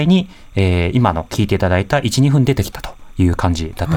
いに、えー、今の聞いていただいた1、2分出てきたという感じだった